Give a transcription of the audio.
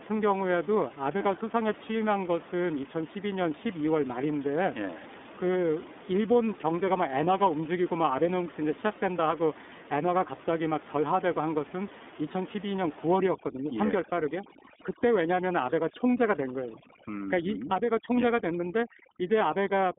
같은 경우에도 아베가 예. 수상에 취임한 것은 2012년 12월 말인데 예. 그 일본 경제가 막 엔화가 움직이고 막 아베노믹스 이제 시작된다 하고 엔화가 갑자기 막 절하되고 한 것은 2012년 9월이었거든요. 3개월 예. 빠르게. 그때 왜냐하면 아베가 총재가 된 거예요. 그러니까 이 음. 아베가 총재가 예. 됐는데 이제 아베가